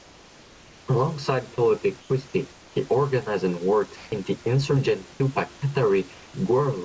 Alongside Felipe Quispe, he organized and worked in the insurgent Tupac Katari Guerrilla